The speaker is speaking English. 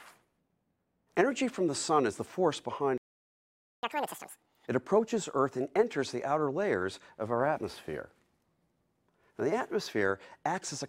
Energy from the sun is the force behind our climate systems. It approaches Earth and enters the outer layers of our atmosphere. Now, the atmosphere acts as a